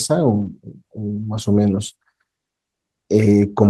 un- un- más o menos eh, como